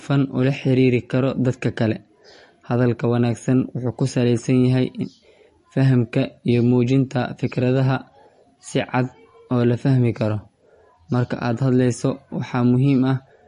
hufan ula xiriiri karo dadka kale. Hadalka wanaagsan wuxuu ku salaysan yahay fahamka iyo muujinta fikradaha si cad oo la fahmi karo. Marka aad hadlayso, waxaa muhiim ah